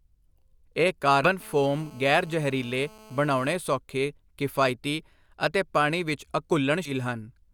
ਇਹ carbon foam ਗ਼ੈਰ ਜ਼ਹਿਰੀਲੇ, ਬਣਾਉਣੇ ਸੌਖੇ, ਕਿਫਾਇਤੀ, ਅਤੇ ਪਾਣੀ ਵਿੱਚ ਅਘੁਲਣਸ਼ੀਲ ਹਨ।